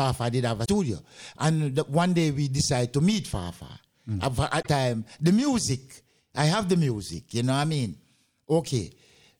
Fafa did have a studio. And the, one day we decided to meet Fafa. Mm. At time, the music, I have the music, you know what I mean? Okay.